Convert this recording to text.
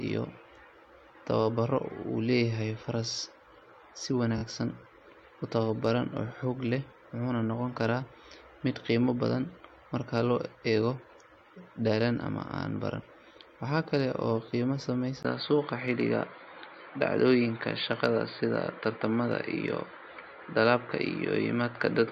iyo tababarka uu leeyahay. Faraas si wanaagsan u tababaran oo xoog leh wuxuu noqon karaa mid qiimo badan marka loo eego mid daallan ama aan baran. Waxaa kale oo qiimaha saameeya suuqa xilliga ah, dhacdooyinka dhaqanka sida tartamada iyo dalabka ka yimaada dadka